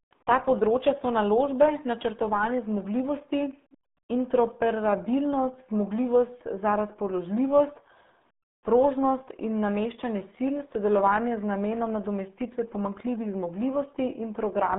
Ta področja so naložbe, načrtovanje zmogljivosti, interoperabilnost, zmogljivosti za razpoložljivost, prožnost in nameščanje sil, sodelovanje z namenom nadomestitve pomanjkljivih zmogljivosti in programi